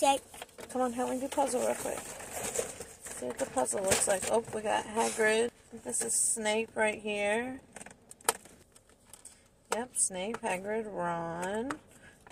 shape. Come on, help me do puzzle real quick. See what the puzzle looks like. Oh, we got Hagrid. This is Snape right here. Yep, Snape, Hagrid, Ron,